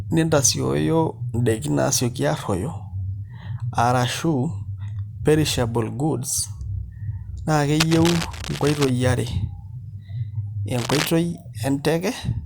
nintasioyo ndaikin naasioki arruoyo arashu perishable goods naa keyieu nkoitoi are enkoitoi enteke